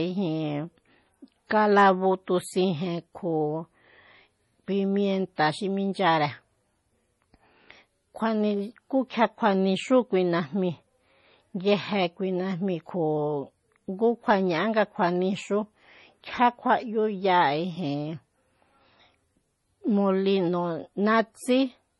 ijin kalabu tu sijen kjo pimiente xi minchyare kú kjia kjuanixú kui najmi nguije kui najmi kjo ngú kjuaña'á nga kjua nixú kjia kjua'yuya ijin molino natsí